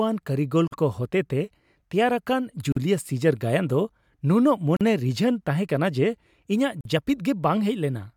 ᱠᱟᱹᱨᱤᱜᱚᱞ ᱠᱚ ᱦᱚᱴᱮᱛᱮ ᱛᱮᱭᱟᱨ ᱟᱠᱟᱱᱟ ᱡᱩᱞᱤᱭᱟᱥ ᱥᱤᱡᱟᱨ ᱜᱟᱭᱟᱱ ᱫᱚ ᱱᱩᱱᱟᱹᱜ ᱢᱚᱱᱮ ᱨᱤᱡᱷᱟᱱ ᱛᱟᱦᱮᱸ ᱠᱟᱱᱟ ᱡᱮ ᱤᱧᱟᱹᱜ ᱡᱟᱹᱯᱤᱫ ᱜᱮ ᱵᱟᱝ ᱦᱮᱡ ᱞᱮᱱᱟ ᱾